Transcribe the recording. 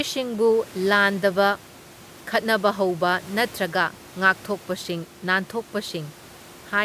ꯁꯥꯟꯅꯔꯣꯢꯁꯤꯡꯕꯨ ꯂꯥꯟꯗꯕ, ꯈꯠꯅꯕ ꯍꯧꯕ ꯅꯠꯇ꯭ꯔꯒ ꯉꯥꯛꯊꯣꯛꯄꯁꯤꯡ ꯅꯥꯟꯊꯣꯛꯄꯁꯤꯡ